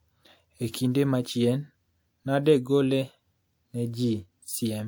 E kinde machien, nadegole ne ji siem